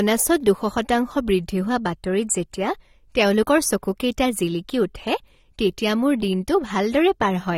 বোনাছত দুশ শতাংশ বৃদ্ধি হোৱা বাতৰিত যেতিয়া তেওঁলোকৰ চকুকেইটা জিলিকি উঠে তেতিয়া মোৰ দিনটো ভালদৰে পাৰ হয়।